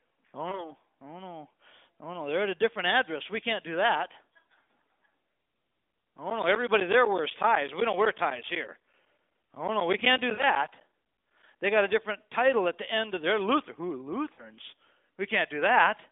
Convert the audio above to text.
Oh oh no, oh no, they're at a different address. We can't do that. Oh no, everybody there wears ties. We don't wear ties here. Oh no, we can't do that. They got a different title at the end of their Luther. Who are Lutherans? We can't do that.